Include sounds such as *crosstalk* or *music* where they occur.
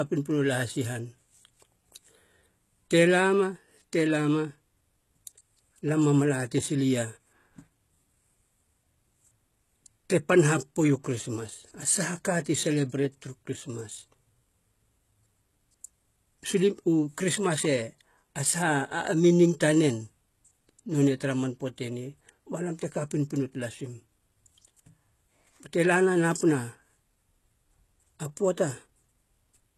pinpino hasia i han. Te lama te lama, alam ma mala atei sileia, te pan hapopoia u krismas, a saha ka ti selebrate turu krismas. Sinip *unintelligible* u krismas e a saha a mining tanen nonei tara man poata eni, balam te ka pinpino talasim. Bate lana, napina a poata